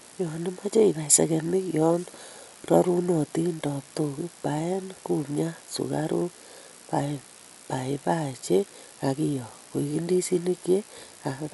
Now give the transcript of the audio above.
yon imache ibai segemik yon rarunotin taaptook, baeen kumyat, sugaruk, papai che kagiyo, kok, ndisinik che